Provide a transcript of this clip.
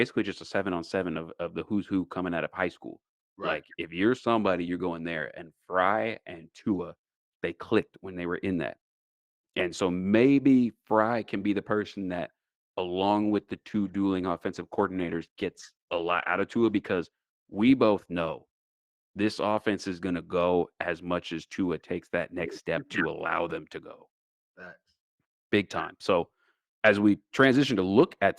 basically just a seven on seven of of the who's who coming out of high school. Right. Like if you're somebody, you're going there, and Frye and Tua, they clicked when they were in that. And so maybe Frye can be the person that, along with the two dueling offensive coordinators, gets a lot out of Tua because we both know this offense is going to go as much as Tua takes that next step to allow them to go. Thanks. Big time. So, as we transition to look at